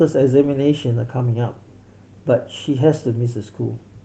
examinations are coming up but she has to miss school